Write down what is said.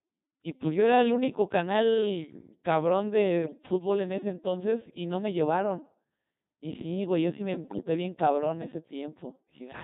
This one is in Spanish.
Y pues yo era el único canal cabrón de fútbol en ese entonces y no me llevaron. Y sí, güey, yo sí me emputé bien cabrón ese tiempo. Dije,